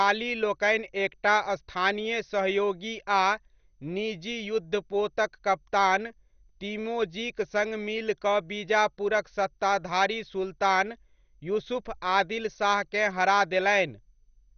पुर्तगालीलोकनि एकटा स्थानीय सहयोगी आ निजी युद्धपोतक कप्तान तिमोजीक सङ्ग मिल कऽ बीजापुरक सत्ताधारी सुल्तान यूसुफ आदिल शाहकेँ हरा देलनि।